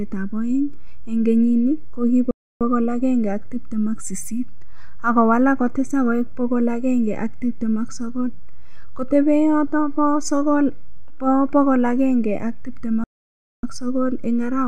oeng' eng' kenyini kokibokol agenge ak tiptem ak sisit akowalak kotesak koek bokol agenge ak tiptem ak sogol kotebe yoto bo bokol agenge ak tiptem ak sogol eng'